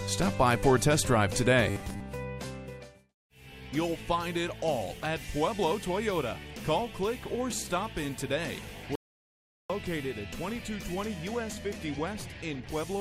Stop by for a test drive today. You'll find it all at Pueblo Toyota. Call, click, or stop in today. We're located at 2220 US 50 West in Pueblo,